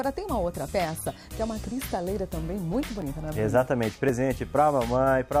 Agora tem uma outra peça, que é uma cristaleira também muito bonita, né? Exatamente, presente para mamãe, para